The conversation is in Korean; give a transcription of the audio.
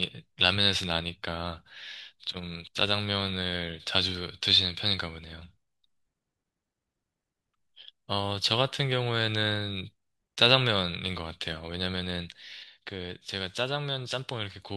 라면에서 나니까 좀 짜장면을 자주 드시는 편인가 보네요. 어, 저 같은 경우에는 짜장면인 것 같아요. 왜냐면은 그 제가 짜장면, 짬뽕 이렇게